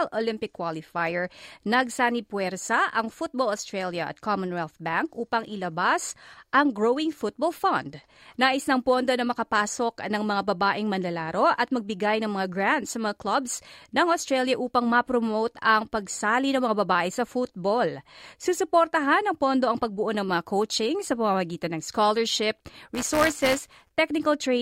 Olympic qualifier, nagsani puwersa ang Football Australia at Commonwealth Bank upang ilabas ang Growing Football Fund. Nais ng pondo na makapasok ng mga babaeng manlalaro at magbigay ng mga grants sa mga clubs ng Australia upang mapromote ang pagsali ng mga babae sa football. Susuportahan ng pondo ang pagbuo ng mga coaching sa pamamagitan ng scholarship, resource courses, technical training